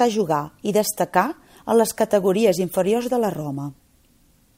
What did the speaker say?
a jugar i destacar en les categories inferiors de la Roma.